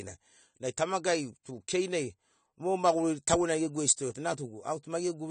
nai tamagai tu keinai mo maguri taugena gegu estorito natugu, au tu mai gegu